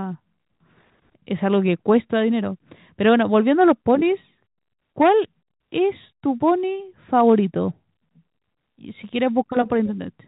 es algo que cuesta dinero. Pero bueno, volviendo a los ponis, ¿cuál es tu pony favorito? Y si quieres, búscalo por internet.